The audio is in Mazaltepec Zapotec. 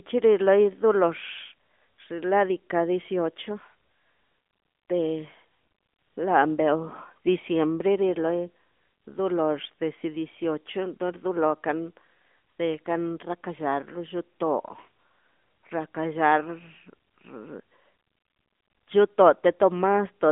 llichiri do lox xinladika dieciocho de lam beo diciembre de loi do lox de dieciocho lokan rekan reka llakan lloto rakan llar choto de tomás to